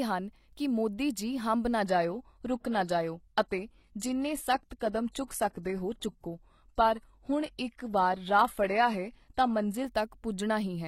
ਹਨ ਕਿ ਮੋਦੀ ਜੀ ਹੰਭ ਨਾ ਜਾਇਓ, ਰੁਕ ਨਾ ਜਾਇਓ ਅਤੇ ਜਿੰਨੇ ਸਖ਼ਤ ਕਦਮ ਚੁੱਕ ਸਕਦੇ ਹੋ, ਚੁੱਕੋ, ਪਰ ਹੁਣ ਇੱਕ ਵਾਰ ਰਾਹ ਫੜਿਆ ਹੈ, ਤਾਂ ਮੰਜ਼ਿਲ ਤੱਕ ਪੁੱਜਣਾ ਹੀ